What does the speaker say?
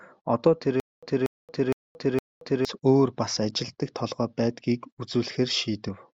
Одоо тэрээр өөр бас ажилладаг толгой байдгийг үзүүлэхээр шийдэв.